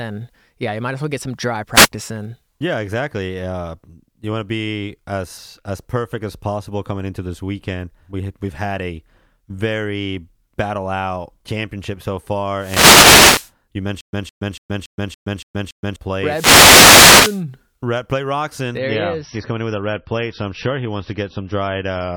then yeah, you might as well get some dry practice in. Yeah, exactly. Uh, you want to be as as perfect as possible coming into this weekend. We we've had a very battle out championship so far. And uh, you mentioned plate. Red plate uh, Roczen. Red plate Roczen. There yeah, he is. He's coming in with a red plate. So I'm sure he wants to get some dried uh,